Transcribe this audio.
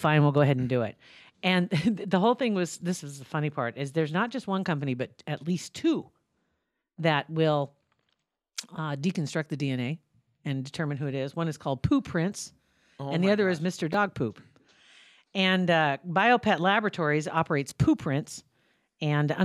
fine, we'll go ahead and do it. And the whole thing was this is the funny part is there's not just one company, but at least two that will uh, deconstruct the DNA and determine who it is. One is called Poo Prints, oh and the other gosh. is Mr. Dog Poop. And uh, Biopet Laboratories operates poo prints, and under